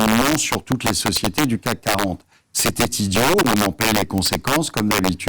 unanimement sur toutes les sociétés du CAC 40. C'était idiot, on en paye les conséquences comme d'habitude,